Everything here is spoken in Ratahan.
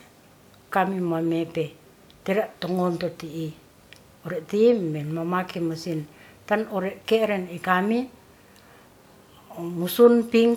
kami mamepe tera' to ngonto ti'i ore ti'i mamake mesin tan ore ke'ren i kami wusun